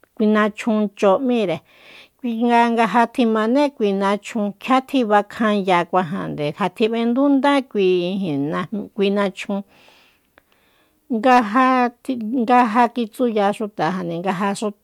kui nachjun ch'óo m'íre kui nga ngaja tjimané kui nachjun kjia tjibakjanyacuajande ja tjib'endundá kui nachjun ngaja- ngaja kitsuya xutajande nga ja